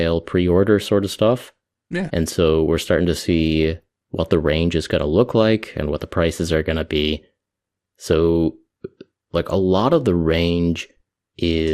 pre order sort of stuff. Yeah. And so we're starting to see what the range is going to look like and what the prices are going to be. So, like a lot of the range is